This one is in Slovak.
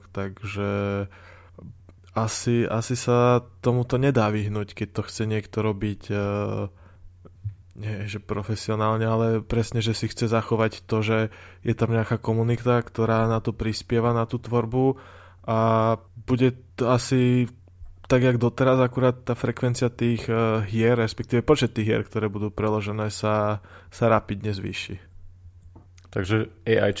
takže asi, asi sa tomuto nedá vyhnúť, keď to chce niekto robiť e, nie, že profesionálne, ale presne, že si chce zachovať to, že je tam nejaká komunita, ktorá na to prispieva, na tú tvorbu a bude to asi tak, jak doteraz, akurát tá frekvencia tých eh, hier, respektíve počet tých hier, ktoré budú preložené, sa, sa rapidne zvýši. Takže AI